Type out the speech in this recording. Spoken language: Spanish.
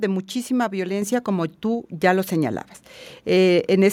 de muchísima violencia, como tú ya lo señalabas. Eh, en este